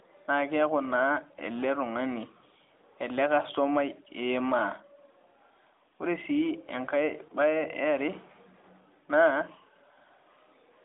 naa keaku naa ele tungani ele karsomai iimaa. Wore sii enkae bae eare naa,